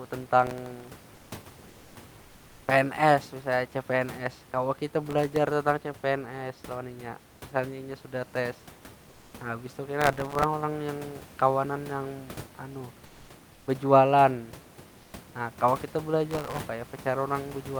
tentang pns misalnya cpns. Kawa kita belajar tentang cpns lawan inya. Misalnya inya sudah tes. Nah habis tu kena ada pulang orang yang kawanan yang bejualan. Nah kawa kita belajar, oh kayapa cara orang bejualan